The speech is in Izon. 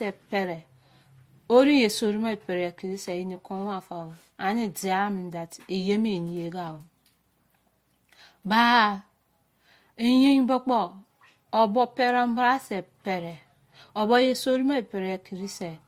pere, oru ye seiri mo pere-agha se kpo, eni kuwan fagho ani diya mene dat, yeme eniyagho. ba! Eyin bo kpo, o! Bu pere-im bere-agha se kpo pere, o bu yesiri mo e pere-gha se kpo,